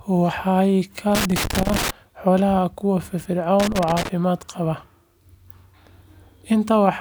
waxayna ka dhigtaa xoolaha kuwo firfircoon oo caafimaad qaba. Intaa waxaa